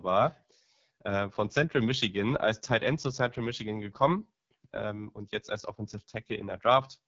wunderbar. Äh, von Central Michigan, als Tight End zu Central Michigan gekommen ähm, und jetzt als Offensive Tackle in der Draft